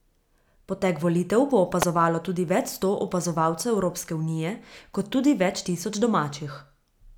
Potek volitev bo opazovalo tudi več sto opazovalcev Evropske unije, kot tudi več tisoč domačih.